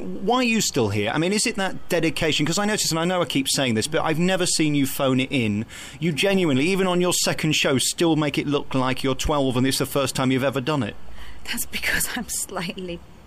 why are you still here? I mean, is it that dedication? Because I notice, and I know I keep saying this, but I've never seen you phone it in. You genuinely, even on your second show, still make it look like you're 12 and it's the first time you've ever done it. That's because I'm slightly